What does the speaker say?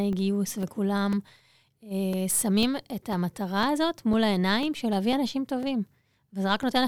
גיוס וכולם אה, שמים את המטרה הזאת מול העיניים של להביא אנשים טובים. וזה רק נותן